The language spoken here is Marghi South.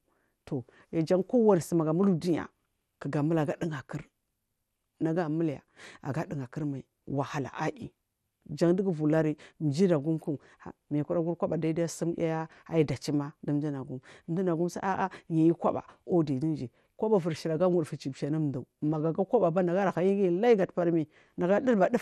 th jan kowari suku magu miliya uduniya kugu aimil aga kur nagu aiyi miliya aga nduga kur mai wahala ayi jan dugu ivuri lari mjinagum ku mi kuda guri koba daidai sumgaiya aidachima ndu mdunagum mdunagum su ah ah niyu koba wodi ndu mjir koba wuya iviri shili aga wudufu chipchi anu mdu magu aga kobo ban nagu ala hayiguyi layi galubami ga dulba